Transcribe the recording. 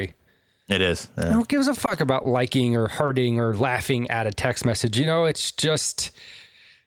It is. Yeah. Who gives a fuck about liking or hurting or laughing at a text message? You know, it's just